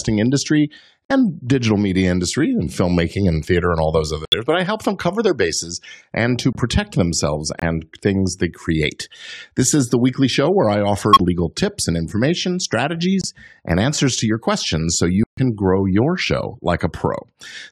industry and digital media industry and filmmaking and theater and all those other areas, but I help them cover their bases and to protect themselves and things they create. This is the weekly show where I offer legal tips and information, strategies, and answers to your questions so you can grow your show like a pro.